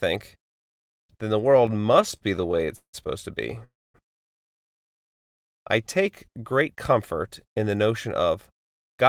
think, then the world must be the way it's supposed to be. I take great comfort in the notion of